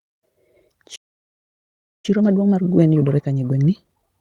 Chiro maduong mar gwen yudre kanye e gweng'ni?